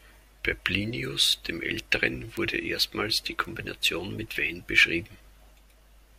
Bei Plinius dem Älteren wurde erstmals die Kombination mit Wein beschrieben.